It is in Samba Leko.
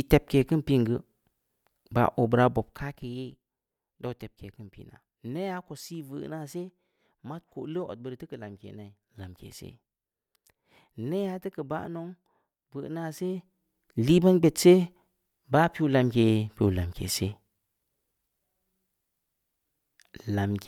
tebke keun piin geu, baah oo beu raa bob kaake yee, dau tebke keun piinaa, neyha ko sii veuw na seh, mad koo leuw od beu rii teu keu lamke naii? Lamke seh, neyha teu keu baah nau, veu naa seh, lii ban gbed seh, baah piw lamke ye? Piw lamke seh, lamkeya